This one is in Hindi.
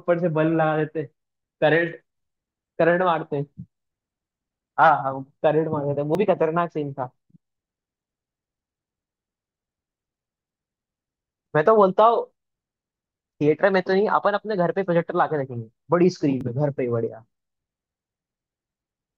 ऊपर से बल्ब लगा देते करंट करंट मारते हैं हाँ हाँ करंट मार देते हैं वो भी खतरनाक सीन था मैं तो बोलता हूँ थिएटर में तो नहीं अपन अपने घर पे प्रोजेक्टर लाके देखेंगे बड़ी स्क्रीन पे घर पे बढ़िया